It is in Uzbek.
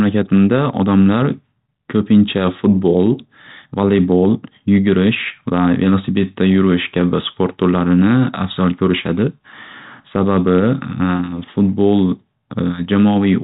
mamlakatimda odamlar ko'pincha futbol, valeybol, yugurish va velosipedda yurush kabi sport turlarini avzal ko'rishadi. Sababi futbol jamoaviy